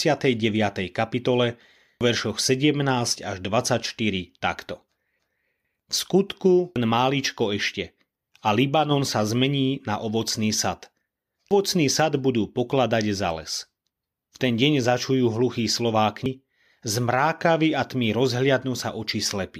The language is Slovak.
29. kapitole veršoch 17 až 24 takto. V skutku len máličko ešte a Libanon sa zmení na ovocný sad. ovocný sad budú pokladať za les. V ten deň začujú hluchý slová knihy, z mrákavy a tmy rozhliadnú sa oči slepých